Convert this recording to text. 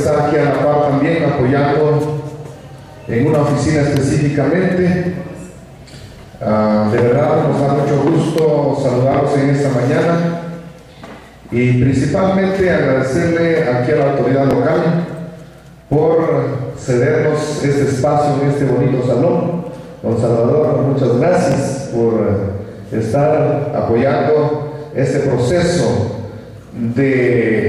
está aquí a la par también apoyando en una oficina específicamente. Ah, de verdad nos da mucho gusto saludarlos en esta mañana y principalmente agradecerle aquí a la autoridad local por cedernos este espacio en este bonito salón Don Salvador, muchas gracias por eh, estar apoyando este proceso de